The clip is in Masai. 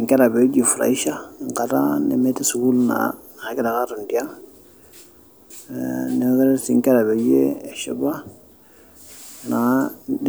inkera pee eiji furahisha enkata nemetii sukuul, naa kegira ake atonita tiang'. Neaku erik inkera pee eshipa naa